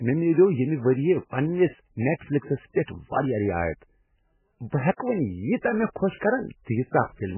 مےٚ میلیوو ییٚمہ ؤریہ پنٛنس نٹفلکسس پیٹھ واریاہ رعایت۔ بہٕ ہیکہٕ وۄنۍ ییٖژاہ مےٚ خۄش کرن تیژاہ فلمہٕ